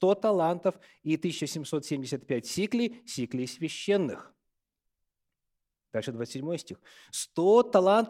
талантов и 1775 сиклей, сиклей священных. Дальше 27 стих. «Сто талантов